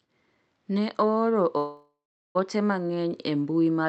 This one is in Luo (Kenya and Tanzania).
ne ooro ote mang'eny e mbui